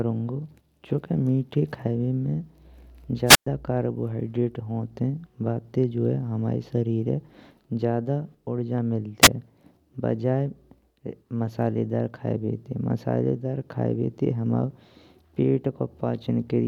करुंगो। चूँकि मीठे खायबे में ज्यादा कार्बोहाइड्रेट होताइये। बाते जो जाय हमाए सरीरे ज्यादा उर्जा मिलत्ये वजेये मसालेदार खायबे ते मसालेदार खायबे ते हमईयो पेट को पाचन क्रिया